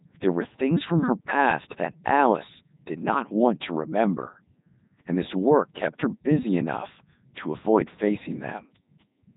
There were things from her past that Alice did not want to remember and this work kept her busy enough to avoid facing them.